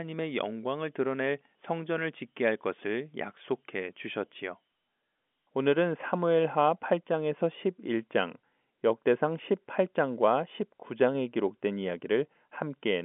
하나님의 영광을 드러낼 성전을 짓게 할 것을 약속해 주셨지요. 오늘은 사무엘하 8장에서 11장 역대상 18장과 19장에 기록된 이야기를 함께